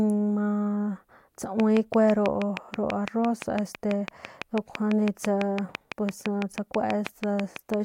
ama tsaui kue ru arroz este ndu njuande tsaui tsakuets nti